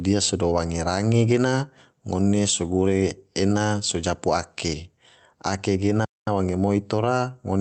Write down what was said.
sado wange range ge ngone so gure ena so japu ake, ake gena wange moi tora ngone